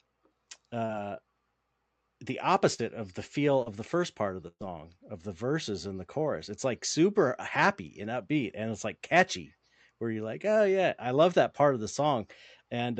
uh, the opposite of the feel of the first part of the song of the verses and the chorus it's like super happy and upbeat and it's like catchy where you're like oh yeah i love that part of the song and